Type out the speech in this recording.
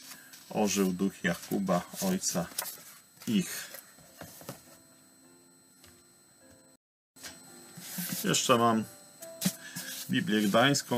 Ożył duch Jakuba, ojca ich. Jeszcze mam Biblię Gdańską,